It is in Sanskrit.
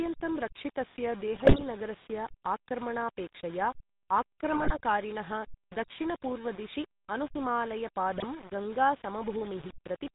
अत्यन्तं रक्षितस्य देहलीनगरस्य आक्रमणापेक्षया, आक्रमणकारिणः दक्षिणपूर्वदिशि अनुहिमालयपादं गङ्गा समभूमीः प्रति